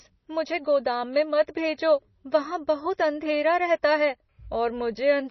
मुझे गोदाम में मत भेजो। वहाँ बहुत अंधेरा रहता है और मुझे